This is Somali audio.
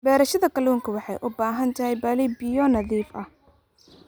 Beerashada kalluunka waxay u baahan tahay balli biyo nadiif ah.